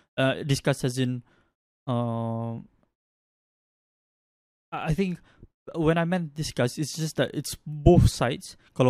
Uh, discussed as in uh, I think when I meant discuss, it's just that it's both sides. Kalau